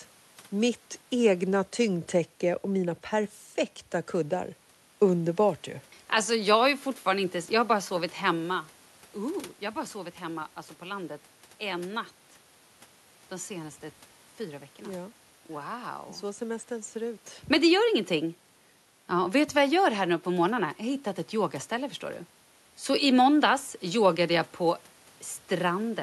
mitt egna tyngdtäcke och mina perfekta kuddar. Underbart ju! Alltså jag har ju fortfarande inte, jag har bara sovit hemma. Uh, jag har bara sovit hemma, alltså på landet, en natt de senaste fyra veckorna. Ja. Wow! Så semestern ser ut. Men det gör ingenting. Ja, vet du vad jag gör här nu på morgnarna? Jag har hittat ett yogaställe förstår du. Så i måndags yogade jag på stranden.